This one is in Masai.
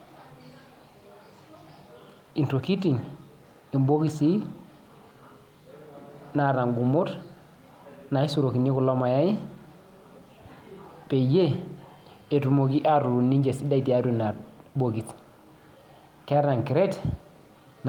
intokitin naata nkumot naisurokini irmayai peyie etumoki ataa sidan torbokis keeta enkret